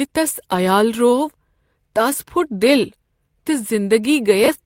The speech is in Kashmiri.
تس عیال روو، تس پھٹ دل تہٕ زندگی گٔیس